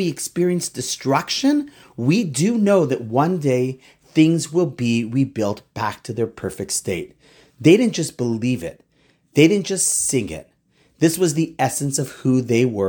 we experience destruction, we do know that one day things will be rebuilt back to their perfect state. They didn't just believe it, they didn't just sing it. This was the essence of who they were